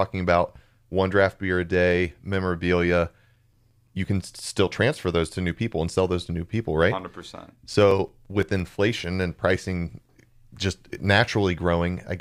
talking about one draft beer a day memorabilia you can still transfer those to new people and sell those to new people, right? 100%. So with inflation and pricing just naturally growing, I